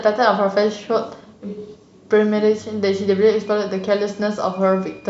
pattern of her showed premeditation in that she deliberately exploited the carelessness of her